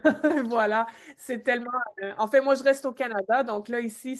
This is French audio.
Voilà, c'est tellement. euh, En fait, moi, je reste au Canada, donc là, ici,